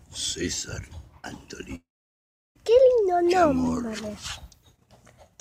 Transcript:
César Antolín. Qué lindo nombre. Chamor.